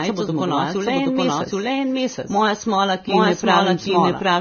majico zmagovalca bo tako nosil le en mesec: "Moja smola, ki ji ne pravim